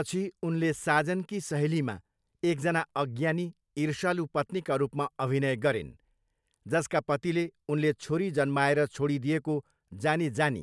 उनले साजन की सहेलीमा एकजना अज्ञानी, ईर्ष्यालु पत्नीका रूपमा अभिनय गरिन्, जसका पतिले उनले छोरी जन्माएर छोडिदिएको जानीजानी